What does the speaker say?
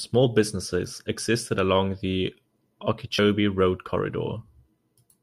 small businesses existed along the Okeechobee Road corridor.